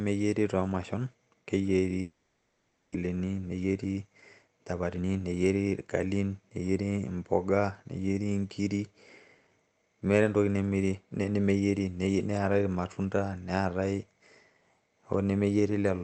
nemeyieri toomashon keyieri irmusheleni neyieri inchapatini neyieri irgalin neyieri impoga neyieri inkiri meeta entoki nemeyieri neetay ir matunda neetay hoo nemeyieri lelo